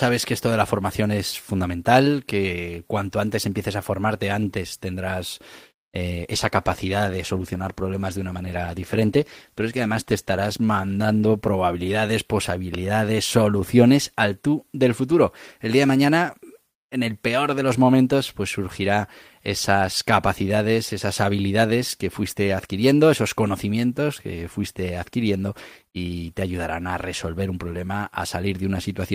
sabes que esto de la formación es fundamental, que cuanto antes empieces a formarte, antes tendrás eh, esa capacidad de solucionar problemas de una manera diferente, pero es que además te estarás mandando probabilidades, posibilidades, soluciones al tú del futuro. El día de mañana en el peor de los momentos, pues surgirá esas capacidades, esas habilidades que fuiste adquiriendo, esos conocimientos que fuiste adquiriendo y te ayudarán a resolver un problema, a salir de una situación